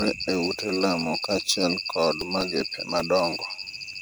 e ute lamo kaachiel kod magepe madongo